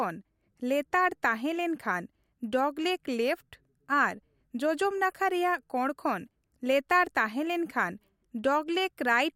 ᱠᱷᱚᱱ ᱞᱮᱛᱟᱲ ᱛᱟᱦᱮᱸ ᱞᱮᱱᱠᱷᱟᱱ 'ᱰᱚᱜᱽᱞᱮᱜᱽ ᱞᱮᱯᱷᱴ' ᱟᱨ ᱡᱚᱡᱚᱢ ᱱᱟᱠᱷᱟ ᱨᱮᱭᱟᱜ ᱠᱚᱬ ᱠᱷᱚᱱ ᱞᱮᱛᱟᱲ ᱛᱟᱦᱮᱸ ᱞᱮᱱᱠᱷᱟᱱ 'ᱰᱚᱜᱽᱞᱮᱜᱽ ᱨᱟᱭᱤᱴ'